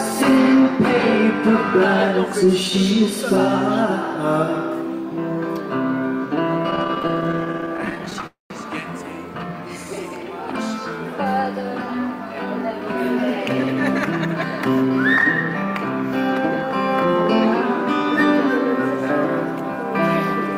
in paper bags and she's fine